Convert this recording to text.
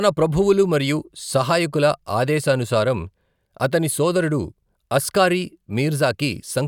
తన ప్రభువులు మరియు సహాయకుల ఆదేశానుసారం అతని సోదరుడు అస్కారీ మీర్జాకి